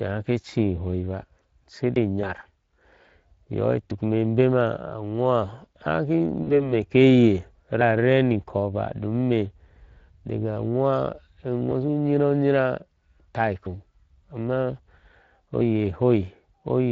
hake chiyi i hoi ba sadai i nyar iyo itune ime imbemi aŋwa ihaki bemime keye are erniko ba, domin imre dege a ŋwa eŋo ushu nyiri o nyirah tai kam ama oye ehoi oye